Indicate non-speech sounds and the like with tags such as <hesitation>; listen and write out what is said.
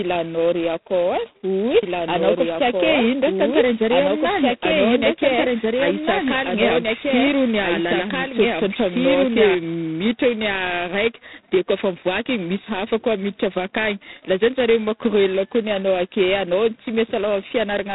ankilanô re akô ai, oui anô koa fa tsy ake ino rah tantarainjare aminahy? Anô ono ake ai isankaligna am firy hony lalahy mitsofotra antranonao akeo <hesitation> miditra ony araiky de kô fa mivoaka igny misy hafa koa miditra avakagny lazainjare makorel kony anô ake ai, anô hony tsy miasa lôha am fiagnaranao